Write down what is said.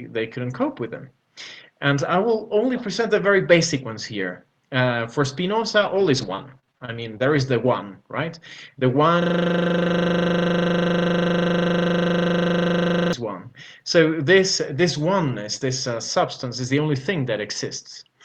they couldn't cope with them. And I will only present the very basic ones here. Uh, for Spinoza, all is one. I mean, there is the one, right? The one is one. So this this oneness, this uh, substance, is the only thing that exists.